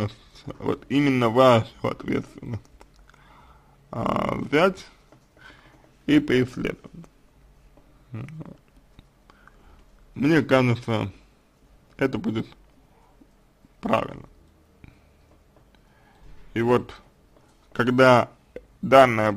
вот именно вашу ответственность э, взять и преследовать. Мне кажется, это будет правильно. И вот, когда данное